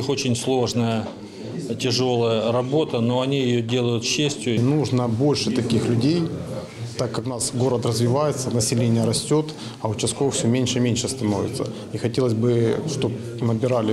очень сложная тяжелая работа, но они ее делают с честью. Нужно больше таких людей, так как у нас город развивается, население растет, а участков все меньше и меньше становится. И хотелось бы, чтобы набирали